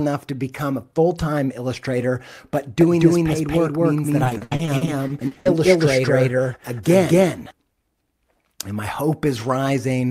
enough to become a full time illustrator, but doing this paid work means that I am an illustrator again and my hope is rising